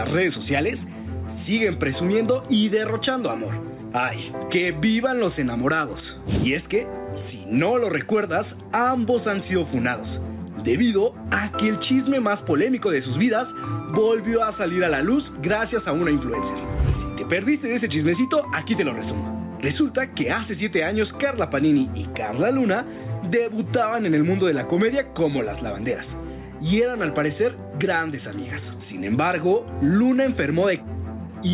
las redes sociales, siguen presumiendo y derrochando amor. ¡Ay, que vivan los enamorados! Y es que, si no lo recuerdas, ambos han sido funados, debido a que el chisme más polémico de sus vidas volvió a salir a la luz gracias a una influencer. Si te perdiste de ese chismecito, aquí te lo resumo. Resulta que hace 7 años Carla Panini y Carla Luna debutaban en el mundo de la comedia como las lavanderas, y eran al parecer grandes amigas. Sin embargo, Luna enfermó de y